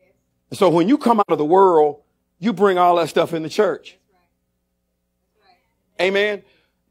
And so when you come of the world, you bring all that stuff in the church. Amen.